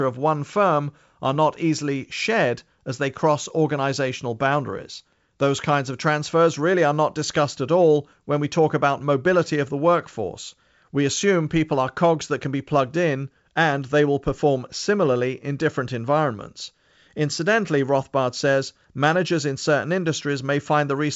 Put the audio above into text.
of one firm are not easily shared as they cross organizational boundaries. Those kinds of transfers really are not discussed at all when we talk about mobility of the workforce. We assume people are cogs that can be plugged in, and they will perform similarly in different environments. Incidentally, Rothbard says, managers in certain industries may find the